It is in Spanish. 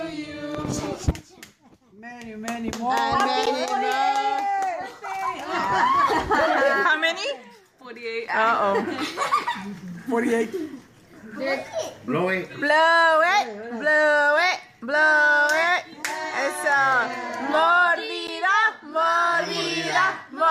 you. Many, many more. Uh, and many How many? 48. Uh-oh. 48. Blow it. Blow it. Blow.